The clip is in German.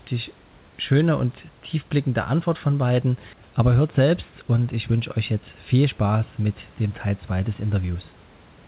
richtig schöne und tiefblickende Antwort von beiden. Aber hört selbst und ich wünsche euch jetzt viel Spaß mit dem Teil 2 des Interviews.